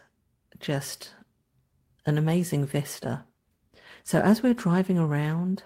just an amazing vista. So, as we're driving around,